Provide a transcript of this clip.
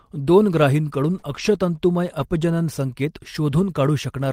दोन ग्राहींकडून अक्षतंतूमय अपजनन संकेत शोधून काढू शकणार